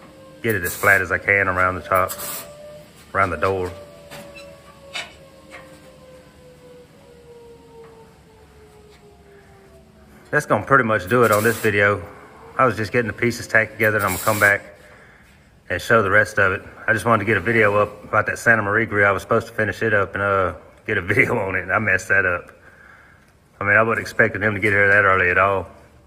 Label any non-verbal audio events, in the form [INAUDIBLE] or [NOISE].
get it as flat as I can around the top, around the door. That's gonna pretty much do it on this video. I was just getting the pieces tacked together and I'm gonna come back and show the rest of it. I just wanted to get a video up about that Santa Maria grill. I was supposed to finish it up and uh, get a [LAUGHS] video on it and I messed that up. I mean, I wouldn't expect them to get here that early at all,